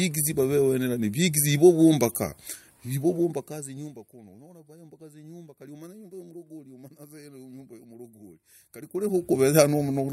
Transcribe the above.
unyora ni vigizi ni vo vumbaka zinyumba kunu. Umanyi iyi ni inyumba ya murogori. Kari kunu kamakuveza nu